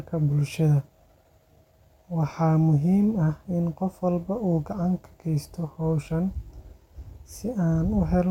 bulshada. Waxaa muhiim ah in qof walba uu gacan ka geysto hawshan si aan u helno